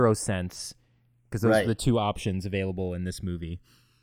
sense because those right. are the two options available in this movie.